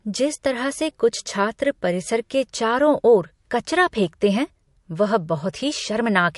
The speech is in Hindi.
जिस तरह से कुछ छात्र परिसर के चारों ओर कचरा फेंकते हैं, वह बहुत ही शर्मनाक